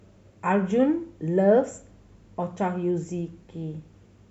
Arjun loves Ochazuke